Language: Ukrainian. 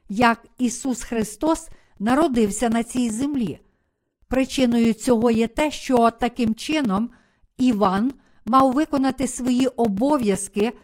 як Ісус Христос народився на цій землі? Причиною цього є те, що таким чином Іван мав виконати свої обов'язки